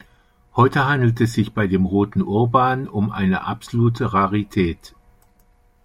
Heute handelt es sich bei dem Roten Urban um eine absolute Rarität.